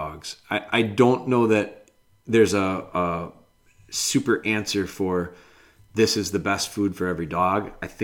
dogs. I, I don't know that there's a, a super answer for this is the best food for every dog. I think